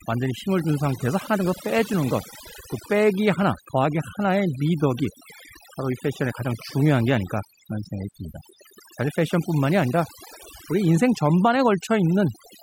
완전히 힘을 준 상태에서 하나 정도 빼주는 것, 그 빼기 하나, 더하기 하나의 미덕이 바로 이 패션의 가장 중요한 게 아닐까 하는 생각이 듭니다. 사실 패션뿐만이 아니라 우리 인생 전반에 걸쳐 있는